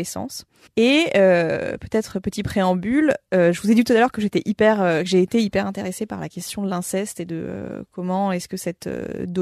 adolescence. Et peut-être petit préambule, je vous ai dit tout à l'heure que j'étais hyper, j'ai été hyper intéressée par la question de l'inceste et de comment est-ce que cette